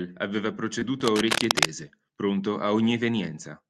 aveva proceduto a orecchie tese, pronto a ogni evenienza.